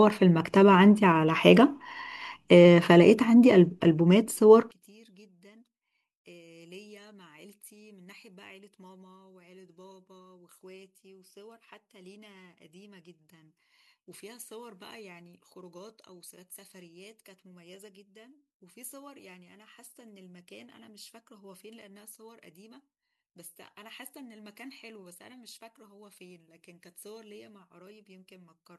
في المكتبة عندي على حاجة آه، فلقيت عندي ألب- ألبومات صور كتير جدا آه، ليا مع عيلتي من ناحية بقى عيلة ماما وعيلة بابا واخواتي وصور حتى لينا قديمة جدا وفيها صور بقى يعني خروجات أو ساعات سفريات كانت مميزة جدا وفي صور يعني أنا حاسة إن المكان أنا مش فاكرة هو فين لأنها صور قديمة بس أنا حاسة إن المكان حلو بس أنا مش فاكرة هو فين لكن كانت صور ليا مع قرايب يمكن ما